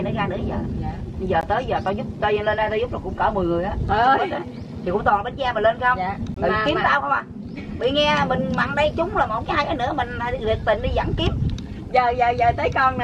nó ra nữa giờ dạ. bây giờ tới giờ tao giúp tao lên đây tao giúp là cũng cỡ 10 người á thì cũng toàn bánh da mà lên không dạ. Ừ, mà, kiếm mà... tao không à bị nghe mình mặn đây chúng là một cái hai cái nữa mình liệt tình đi dẫn kiếm giờ giờ giờ tới con